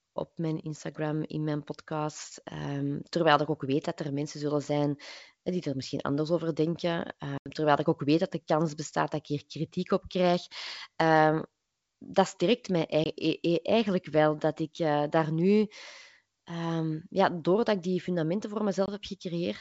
op mijn Instagram, in mijn podcast. Ehm, terwijl ik ook weet dat er mensen zullen zijn eh, die er misschien anders over denken. Ehm, terwijl ik ook weet dat de kans bestaat dat ik hier kritiek op krijg. Ehm, dat sterkt mij e-, e-, eigenlijk wel dat ik eh, daar nu, ja, doordat ik die fundamenten voor mezelf heb gecreëerd,